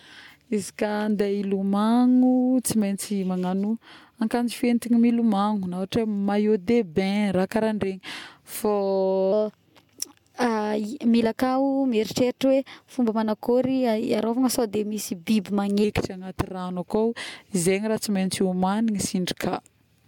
Izy ka andeha ilomagno tsy maintsy magnano akanjo fientigny milomagnon ôhatra hoe maillot de bain raha karanjegny, fô˂hesitation˃ mila akao mieritreritra hoe fomba magnakôry iarovagna sôdy misy biby magnekitra agnaty rano akao, zegny raha tsy maintsy homagniny sindry ka